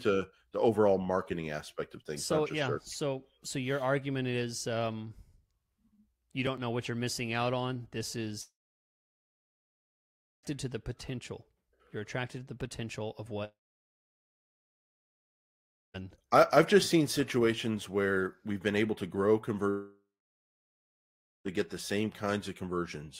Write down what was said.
into the overall marketing aspect of things so yeah search. so so your argument is um, you don't know what you're missing out on this is attracted to the potential you're attracted to the potential of what done. I, I've just seen situations where we've been able to grow conversion to get the same kinds of conversions,